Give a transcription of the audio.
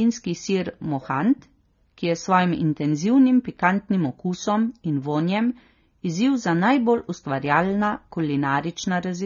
bohinjski sir mohant, ki je s svojim intenzivnim pikantnim okusom in vonjem izziv za najbolj ustvarjalna kulinarična